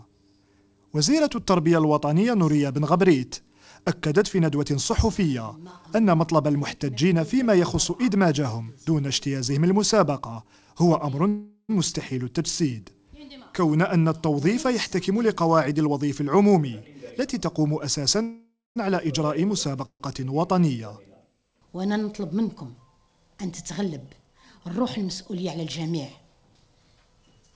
وزيرة التربية الوطنية نورية بن غبريت أكدت في ندوة صحفية أن مطلب المحتجين فيما يخص إدماجهم دون اجتيازهم المسابقة هو أمر مستحيل التجسيد كون أن التوظيف يحتكم لقواعد الوظيف العمومي التي تقوم أساسا على إجراء مسابقة وطنية وأنا نطلب منكم أن تتغلب الروح المسؤولية على الجميع